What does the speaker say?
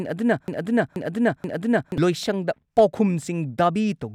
ꯂꯣꯏꯁꯪꯗ ꯄꯥꯎꯈꯨꯝꯁꯤꯡ ꯗꯥꯕꯤ